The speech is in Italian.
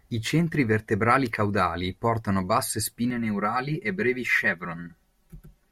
I centri vertebrali caudali portano basse spine neurali e brevi chevron.